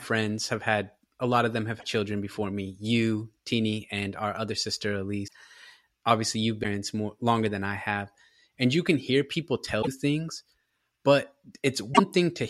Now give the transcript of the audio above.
friends have had a lot of them have children before me you Tini and our other sister elise obviously you've parents more longer than i have and you can hear people tell things but it's one thing to